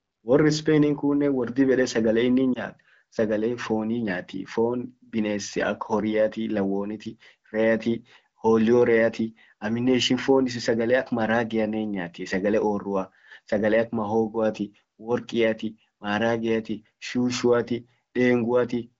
Wor Spainin kunnen wor dib ede sagale inin nyaat sagale foni nyaati, fon bines ak horriati, lawwoniti, reati, hollio reati ,amminen fon ak sagale ak marageane hin yaati, sagale orrua, sagale ak mahogoati, workiati, maharageati, shushuati, denguati,